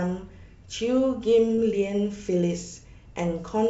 Nian Chew Ghim Lian Phyllis and